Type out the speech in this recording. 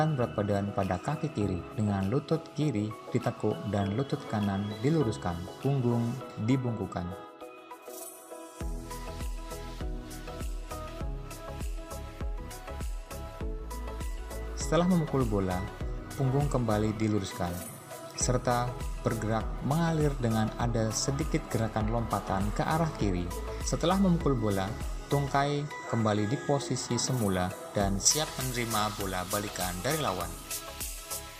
berat badan pada kaki kiri dengan lutut kiri ditekuk dan lutut kanan diluruskan, punggung dibungkukan. Setelah memukul bola, punggung kembali diluruskan, serta bergerak mengalir dengan ada sedikit gerakan lompatan ke arah kiri. Setelah memukul bola, Tungkai kembali di posisi semula dan siap menerima bola balikan dari lawan.